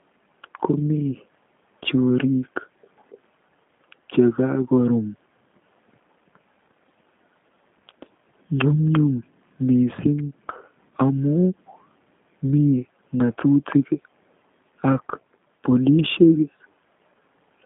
komi joriik chekakorum. Nyumnyum mising amu mi ng'atutik ak polishek